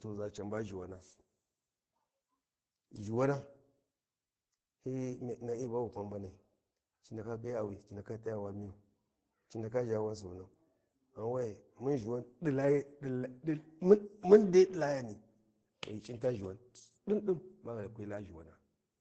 fukhituʒa can ba ʒhuwana ʒhuwana hyi nai ba wi kwa mbanai ci ndaka ƙhiyawi ci naka ƙhiyawu wa miyau ci ndaka ʒha wu wa sivinau gham we’e mun ʒhuwan ɗi laya mun dai ɗi Layani ba ghi kwi Laya ʒhuwana,